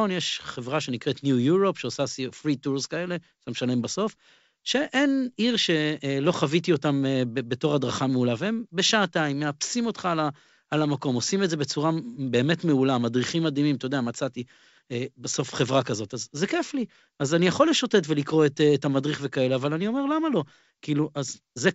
יש חברה שנקראת New Europe, שעושה free tours כאלה, שאתה משלם בסוף, שאין עיר שלא חוויתי אותם אה, בתור הדרכה מעולה, והם בשעתיים מאפסים אותך על, המקום, עושים את זה בצורה באמת מעולה, מדריכים מדהימים, אתה יודע, מצאתי אה, בסוף חברה כזאת, אז זה כיף לי. אז אני יכול לשוטט ולקרוא את, אה, את המדריך וכאלה, אבל אני אומר, למה לא? כאילו, אז זה